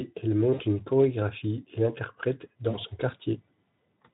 elle monte une chorégraphie et l'interprète dans son quartier.